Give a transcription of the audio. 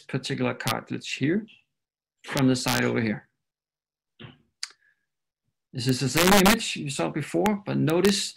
particular cartilage here from the side over here. This is the same image you saw before, but notice